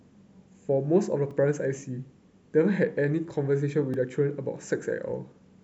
for most of the parents I see they had any conversation with their children about sex at all